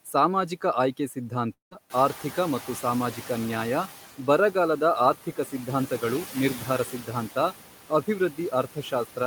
ಸಾಮಾಜಿಕ ಆಯ್ಕೆ ಸಿದ್ಧಾಂತ, ಆರ್ಥಿಕ ಮತ್ತು ಸಾಮಾಜಿಕ ನ್ಯಾಯ, ಬರಗಾಲದ ಆರ್ಥಿಕ ಸಿದ್ಧಾಂತಗಳು, ನಿರ್ಧಾರ ಸಿದ್ಧಾಂತ, ಅಭಿವೃದ್ಧಿ ಅರ್ಥಶಾಸ್ತ್ರ,